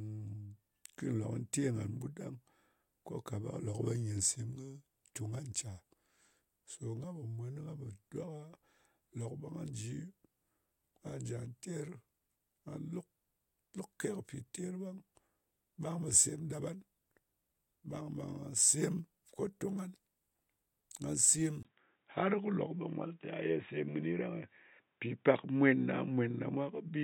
muu, kɨy lòk nyɨ te ngan ɓut ɗang. Ko ka ɓe lok ɓe nyìn sem tù nga ncya? So nga pò mwen nga po gywa. Lok ɓe nga ji ɓa ja ter, ɓa, ɓa luk ke ka piter ɓang. Ɓang ɓe sem ɗap'an. Ɓang ɓe nga sem ko tung ngan. Nga sem har ko lok ɓe mwa lɨ te, ye sem kɨni rang-e? Mpi pak mwèn na mwen ɗa mwa kɨ bi,